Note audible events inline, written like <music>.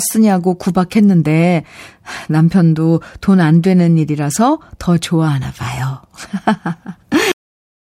쓰냐고 구박했는데 남편도 돈 안 되는 일이라서 더 좋아하나 봐요. <laughs> 네.